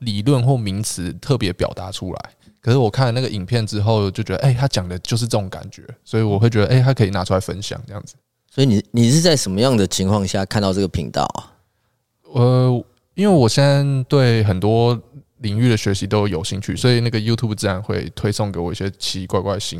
理论或名词特别表达出来。可是我看了那个影片之后，就觉得哎，他讲的就是这种感觉，所以我会觉得哎，他可以拿出来分享这样子。所以你你是在什么样的情况下看到这个频道啊？呃，因为我现在对很多领域的学习都有兴趣，所以那个 YouTube 自然会推送给我一些奇奇怪怪的新